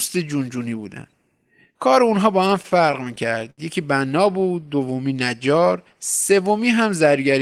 جونجونی بودند کار اونها با هم فرق میکرد یکی بنا بود دومی نجار سومی هم زرگری